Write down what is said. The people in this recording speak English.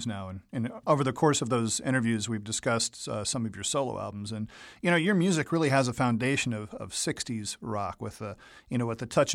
now. And, and over the course of those interviews, we've discussed uh, some of your solo albums. And, you know, your music really has a foundation of, of 60s rock with, a, you know, with a touch